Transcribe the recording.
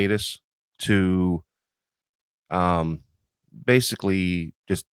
hiatus to, um, basically just